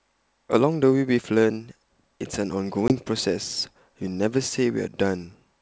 along the way we've learnt it's an ongoing process you never say we're done